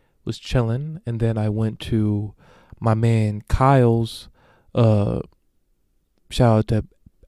was chilling, and then I went to my man Kyle's. Uh, shout out to